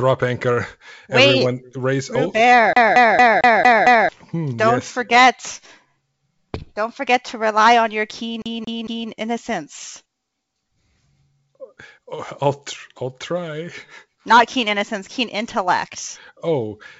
drop anchor. Wait, Everyone raise Robert, oh. Hmm, don't yes. forget, don't forget to rely on your keen innocence. Oh, I'll tr- I'll try. Not keen innocence, keen intellect. Oh,